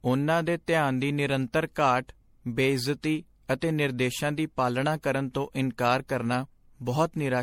ਉਨ੍ਹਾਂ ਦੇ ਧਿਆਨ ਦੀ ਨਿਰੰਤਰ ਘਾਟ, ਬੇਇੱਜ਼ਤੀ ਅਤੇ ਨਿਰਦੇਸ਼ਾਂ ਦੀ ਪਾਲਣਾ ਕਰਨ ਤੋਂ ਇਨਕਾਰ ਕਰਨਾ ਬਹੁਤ